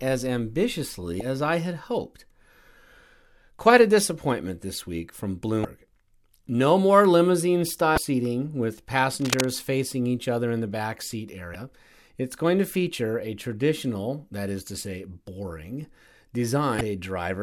as ambitiously as I had hoped. Quite a disappointment this week from Bloomberg. No more limousine style seating with passengers facing each other in the back seat area. It's going to feature a traditional, that is to say, boring, design a driver's